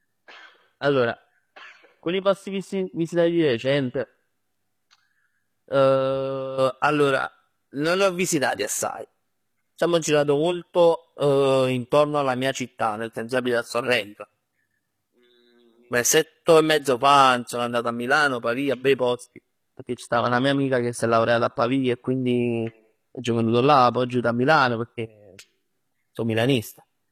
Allora, alcuni posti visti, visitati di recente. Non ne ho visitati assaj, diciamo ho girato molto intorno alla mia città, nel senso io abito a Sorrento. Un mesetto e mezzo fa sono andato a Milano, Pavia, bei posti. Perchè ci sta una mia amica che si è laureata a Pavia e quindi agg venut là, poj agg venut 'a Milano, pecchè so milanista.